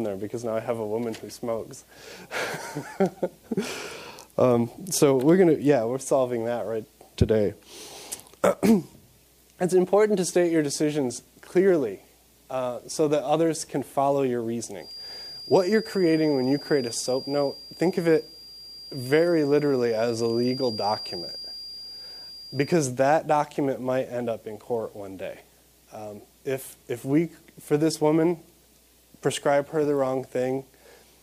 there because now I have a woman who smokes. um, so we're going to, yeah, we're solving that right today. it's important to state your decisions clearly uh, so that others can follow your reasoning. What you're creating when you create a SOAP note, think of it very literally as a legal document because that document might end up in court one day. Um, if, if we, for this woman, prescribe her the wrong thing,